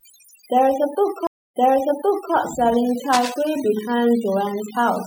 there is a food court selling Chai Kuih behind Joan's house